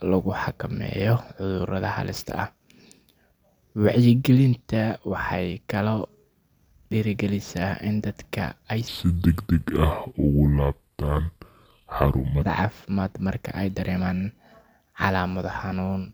lagu xakameeyo cudurrada halista ah. Wacyigelinta waxay kaloo dhiirrigelisaa in dadka ay si degdeg ah ugu laabtaan xarumaha caafimaadka marka ay dareemaan calaamado xanuun,